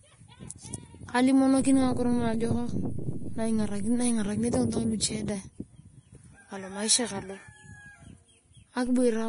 ka alimonikin ngakio naajokak na ingarakinete mgitunga luche dae alomaisha kalo. Akiboyore